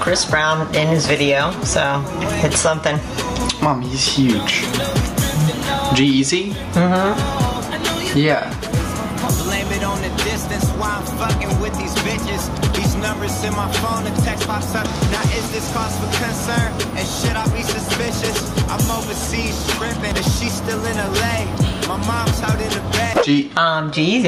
Chris Brown in his video, so it's something. Mom, he's huge. G-Eazy? Mm-hmm. Yeah. G. Um, g